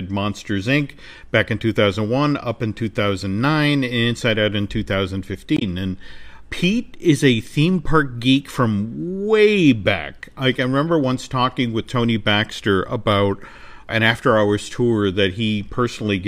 Monsters Inc. back in 2001, up in 2009, and Inside Out in 2015. And Pete is a theme park geek from way back. Like I remember once talking with Tony Baxter about an after hours tour that he personally